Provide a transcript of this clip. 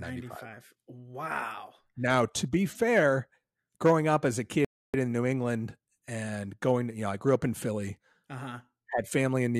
95. 95. Wow. Now, to be fair, growing up as a kid in New England and going, you know, I grew up in Philly. Uh-huh. Had family in New